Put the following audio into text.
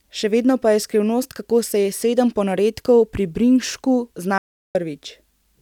Še vedno pa je skrivnost, kako se je sedem ponaredkov pri Brinšku znašlo prvič.